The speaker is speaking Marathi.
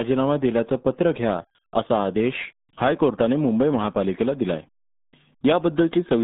राजीनामा दिल्याचं पत्र घ्या असा आदेश हायकोर्टाने मुंबई महापालिकेला दिलाय याबद्दलची सविस्तर